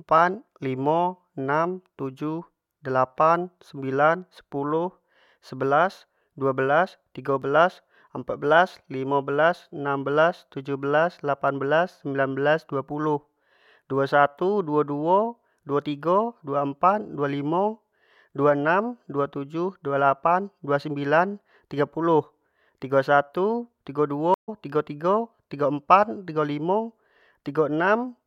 empat, limo, enam, tujuh, lapan, sembilan sepuluh, sebelas, duo belas, tigo belas, empat belas, limo belas, enak belas, tujuh belas, lapan belas, sembilan belas, duo puluh, duo satu, dud duo, duo tigo, du empat, duo limo, duo enam, duo tujuh, duo lapan, duo sembilan, tigo puluh, tigo satu, tigo duo, tigo empat, tigo limo, tigo enam,